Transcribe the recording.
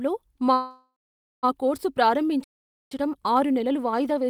మా కోర్సు ప్రారంభించటం ఆరు నెలలు వాయిదా